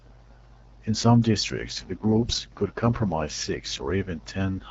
In some districts, the groups could comprise six, or even ten,